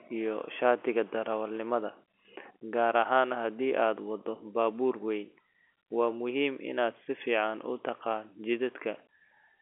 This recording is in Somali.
iyo shatiga darawalnimada, gaar ahaan haddii aad wado baabuur weyn. Waa muhiim in aad si fiican u taqaan jidadka,